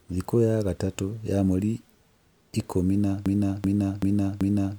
thikũ ya gatatũ ya mweri ikũmi na